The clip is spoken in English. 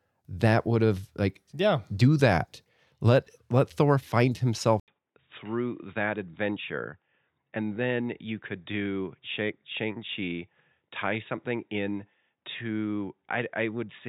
That would have like yeah do that. Let let Thor find himself through that adventure, and then you could do Shang Chi, tie something in to I, I would say